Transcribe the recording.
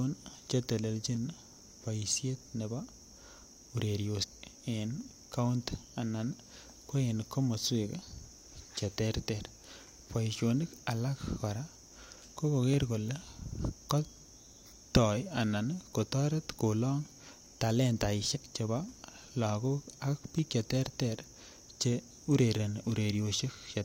chetelelchin boishet nebo urerioshek en kounti anan ko en komoswek cheterter. Boishonik alak Koraa ko kokere kole Kotoo anan kotoret kolong talendaishek chebo Lokok ak bik cheterter che urereni urerioshek cheterter.